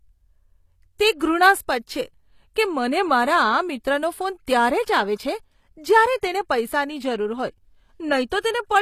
તે ઘૃણાસ્પદ છે કે મને મારા આ મિત્રનો ફોન ત્યારે જ આવે છે જ્યારે તેને પૈસાની જરૂર હોય, નહીં તો તેને